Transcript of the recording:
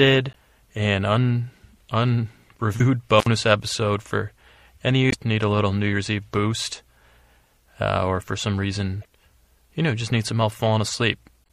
and un unreviewed bonus episode for any of just need a little New Year's Eve boost, uh, or for some reason, you know, just need some help falling asleep.